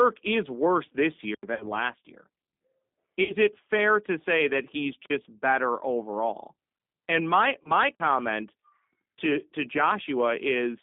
Kirk is worse this year than last year is it fair to say that he's just better overall? And my my comment to to Joshua is